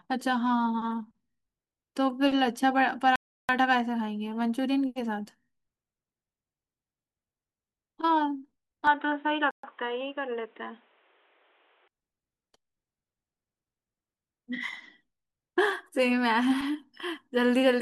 अच्छा हाँ हाँ तो फिर लच्छा पर- पराठा कैसे खाएंगे मंचूरियन के साथ हाँ हाँ तो सही लगता है यही कर लेते हैं सही में जल्दी जल्दी